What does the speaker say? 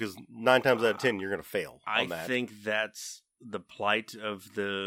because nine times out of ten you're gonna fail. I on that. think that's the plight of the